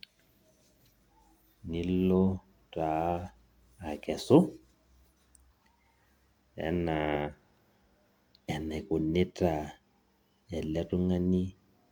nilo taa ena akesu ana enikunita ele tungani